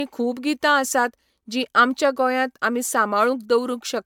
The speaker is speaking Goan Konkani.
खूब गितां आसात जीं आमच्या गोंयांत आमी सांबाळून दवरूंक